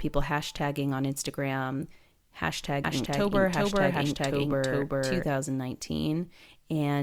people hashtagging on Instagram, hashtag Inktober, hashtag Inktober 2019 and